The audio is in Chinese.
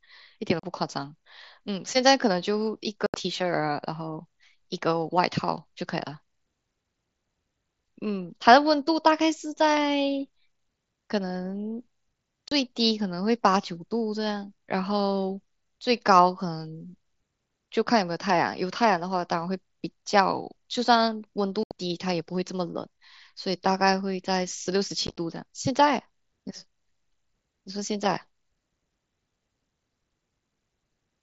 一点都不夸张。嗯，现在可能就一个 T 恤啊，然后一个外套就可以了。嗯，它的温度大概是在可能最低可能会八九度这样，然后最高可能就看有没有太阳。有太阳的话，当然会比较，就算温度低，它也不会这么冷，所以大概会在十六、十七度这样。现在，你说你说现在，